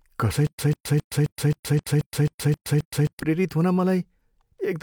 कसैले अभिप्रेरित हुन मलाई